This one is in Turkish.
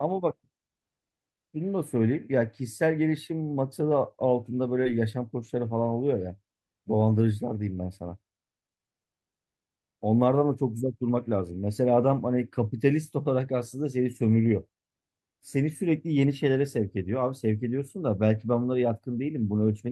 Ama bak şunu da söyleyeyim. Ya kişisel gelişim maksadı altında böyle yaşam koçları falan oluyor ya. Dolandırıcılar diyeyim ben sana. Onlardan da çok uzak durmak lazım. Mesela adam hani kapitalist olarak aslında seni sömürüyor. Seni sürekli yeni şeylere sevk ediyor. Abi sevk ediyorsun da belki ben bunlara yatkın değilim. Bunu ölçmedin